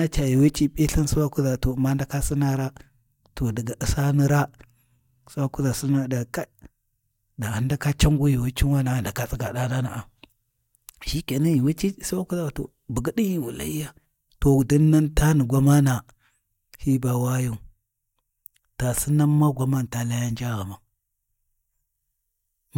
ca yuuwi ci P’lthin sai wa kuʒa ma ndaka Sina raa, to daga U’sani raa, sai wa kuʒa Sinni a ɗi kai da hyin ndaka can yuuwi cinwana’a ghi ndaka tsiga ɗana’a shike nan, yuuwi ci Sai wa kuʒa to bugyi ɗi ghi wu layiya, to dinnan tani gwamana hyi ba wayu, ta Sinan ma gwanani ta laya njaaghuma